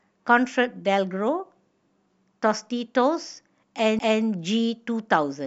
ComfortDelGro Tostitos and G two thousand